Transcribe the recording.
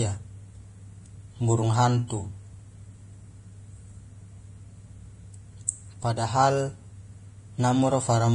burung hantu padahal namoro faramoi